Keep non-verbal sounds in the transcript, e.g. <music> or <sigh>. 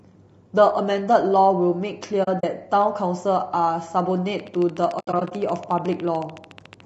the amended law will make clear that Town Council are <unintelligible> to the authority of public law